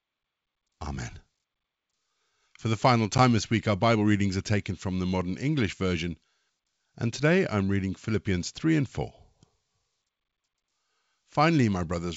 Amen. For the final time this week, our Bible readings are taken from the modern English version, and today I'm reading Philippians 3 and 4. Finally, my brothers,